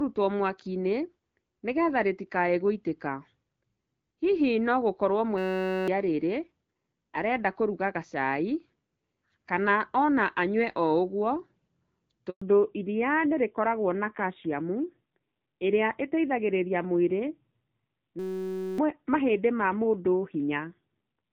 kũrutwo mwaki-inĩ nĩgetha rĩtikae guitĩka. Hihi nogũkorwo mwene iria rĩrĩ arenda kũruga gacai kana ona anyue oũguo tondũ iria nĩ rĩkoragwo na calcium ĩrĩa ĩteithagĩrĩria mwĩrĩ , mahĩndĩ hinya.